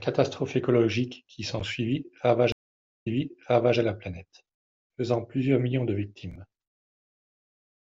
catastrophe écologique qui s'ensuivit ravagea la planète, faisant plusieurs millions de victimes.